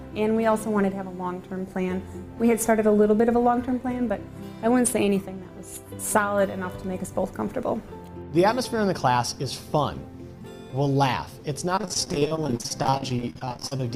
and we also wanted to have a long-term plan. We had started a little bit of a long-term plan, but I wouldn't say anything that was solid enough to make us both comfortable. The atmosphere in the class is fun. We'll laugh. It's not a stale and stodgy uh, set of